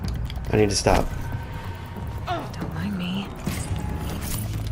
need to stop.